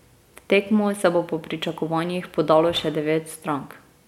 V tekmo se bo po pričakovanjih podalo še devet strank.